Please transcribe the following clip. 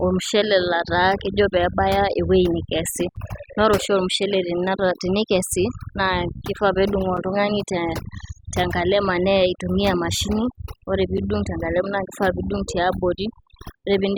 ormushele letaa kejo pebaya ewuei nikesi. naa ore oshi ormushele tenikesi na kifaa pedung oltungani te nkalem anee eitumia emashini ore pindung tenkalem naa kifaa pidung tiabori . ore pindip